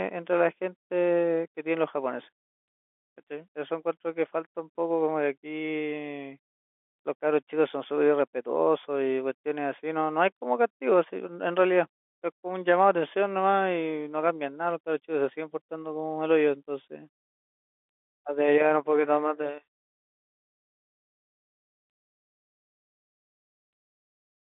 entre la gente que tienen los japoneses. ¿cachai? Eso encuentro que falta un poco como de aquí los caros chicos son súper irrespetuosos y cuestiones así, no, no hay como castigo así, en en realidad. Es como un llamado de atención nomás y no cambian nada, los caros chicos se siguen portando como el hoyo, entonces... Debería haber un poquito más de,